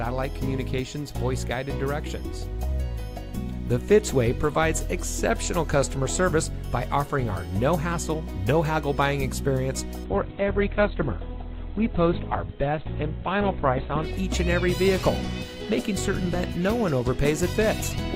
satellite communications voice guided directions. The Fitzway provides exceptional customer service by offering our no hassle, no haggle buying experience for every customer. We post our best and final price on each and every vehicle, making certain that no one overpays at Fitz.